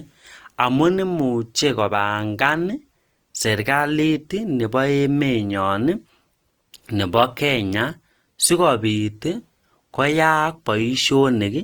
amun muche kopangan serkaliit nebo emenyon nebo Kenya sikobiit koyaak boisionik